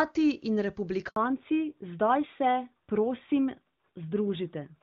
in republikanci, zdaj se, prosim, združite.